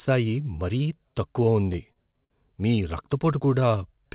స్థాయి మరీ తక్కువ ఉంది, మీ రక్తపోటు కూడా